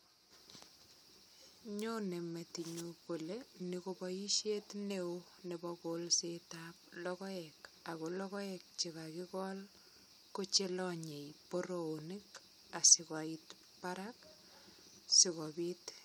Nyone metinyu kole ni ko boisiet neo nebo kolsetab logoek ago logoek che kagigol ko chelanye boroonik asigoit barak sigopit